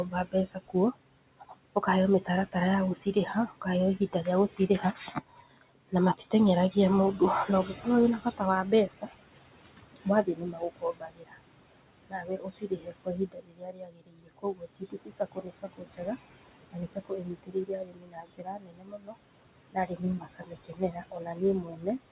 mbeca kuo ukaheo mĩtaratara ya gũcirĩha, ukaheo ihinda rĩa gucirĩha. Na matiteng'eragia mũndũ .Na ungĩkorwo wĩna bata wa mbeca wathiĩ nima gukombagĩra nawe ucirĩhe kwa ĩhinda rĩrĩa rĩagĩrĩire. Kogwo GDC Sacco ni sacco njega na ni sacco ĩnyitĩrĩire arĩmi na njĩra nene mũno na arĩmi maka mĩkenera. Ona nĩ mwene